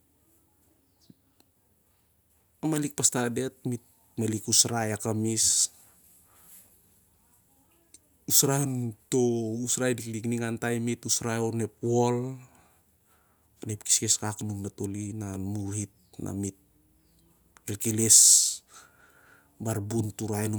A malik pastat diat kap diat usrai iah kamis. Usrai onto usrai liklik, ningan taem, usrai onep wol onep. eses akak anu datoli na kel keles bar bu turai anum